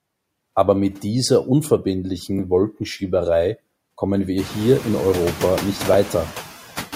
Aber mit dieser unverbindlichen Wolkenschieberei kommen wir hier in Europa nicht weiter.